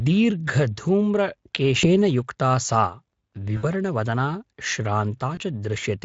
दीर्घधूम्रकेशेन युक्ता सा विवर्णवदना श्रान्ता च दृश्यते